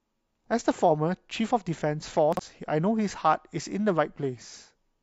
as the former chief of defence force I know his heart is in the right place